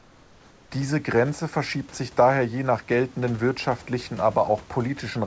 Diese Grenze verschiebt sich daher je nach geltenden wirtschaftlichen aber auch politischen